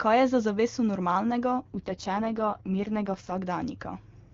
Kaj je za zaveso normalnega, utečenega, mirnega vsakdanjika?